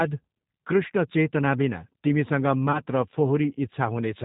कृष्ण चेतनाबिना तिमीसँग मात्र फोहोरी इच्छा हुनेछ।